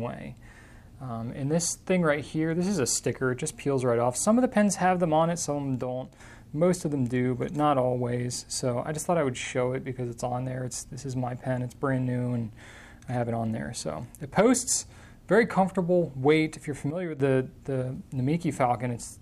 anyway. Um, and this thing right here, this is a sticker. It just peels right off. Some of the pens have them on it, some of them don't. Most of them do, but not always. So I just thought I would show it because it's on there. It's This is my pen. It's brand new. and I have it on there. So it posts, very comfortable weight. If you're familiar with the, the Namiki Falcon, it's